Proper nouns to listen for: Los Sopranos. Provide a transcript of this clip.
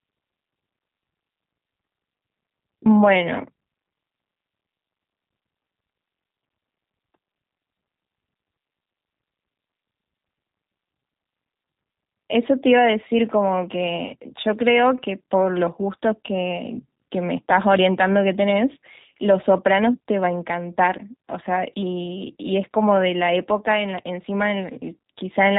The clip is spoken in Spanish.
Bueno, eso te iba a decir como que yo creo que por los gustos que, que me estás orientando que tenés, Los Sopranos te va a encantar. O sea, y, y es como de la época en la- encima en- quizá en